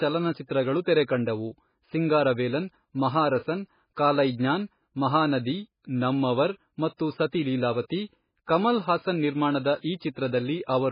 ಚಲನಚಿತ್ರಗಳು ತೆರೆಕಂಡವು, ಸಿಂಗಾರವೇಲನ್, ಮಹಾರಸನ್, ಕಾಲೈಜ್ಞಾನ್, ಮಹಾನದಿ, ನಮ್ಮವರ್, ಮತ್ತು ಸತಿ ಲೀಲಾವತಿ, ಕಮಲ್ ಹಾಸನ್ ನಿರ್ಮಾಣದ ಈ ಚಿತ್ರದಲ್ಲಿ